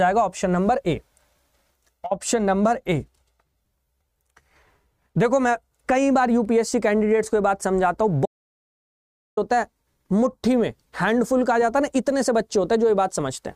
जाएगा option number A option number A देखो मैं कई बार यूपीएससी कैंडिडेट्स को बात समझाता हूं होता है मुट्ठी में हैंडफुल कहा जाता है ना इतने से बच्चे होते हैं जो ये बात समझते